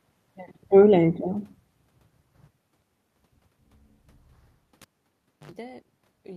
Ya, öyleydi. bir de e,